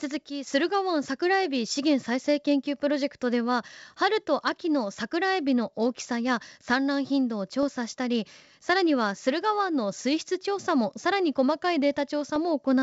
続き駿河湾桜えび資源再生研究プロジェクトでは春と秋の桜えびの大きさや産卵頻度を調査したりさらには駿河湾の水質調査もさらに細かいデータ調査も行